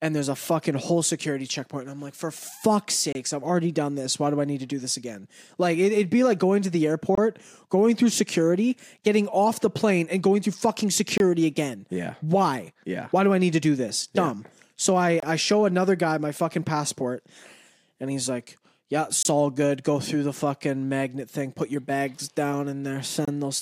And there's a fucking whole security checkpoint. And I'm like, for fuck's sakes, I've already done this. Why do I need to do this again? Like, it, would be like going to the airport, going through security, getting off the plane, and going through fucking security again. Yeah. Why? Yeah. Why do I need to do this? Dumb. Yeah. So I, I show another guy my fucking passport, and he's like, yeah, it's all good. Go through the fucking magnet thing, put your bags down in there, send those